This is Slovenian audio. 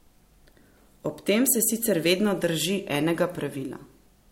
Ob tem se sicer vedno drži enega pravila.